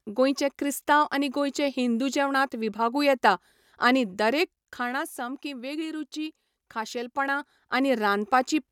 गोंयचें क्रिस्ताव आनी गोंयचें हिंदू जेवणांत विभागूं येता आनी दरेक खाणां सामकी वेगळीं रुची, खाशेलपणां, आनी रांदपाची